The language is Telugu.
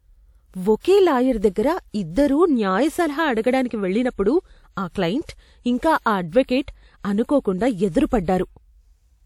ఒకే లాయర్ దగ్గర ఇద్దరూ న్యాయ సలహా అడగడానికి వెళ్లినప్పుడు ఆ క్లయింట్, ఇంకా ఆ అడ్వకేట్ అనుకోకుండా ఎదురుపడ్డారు.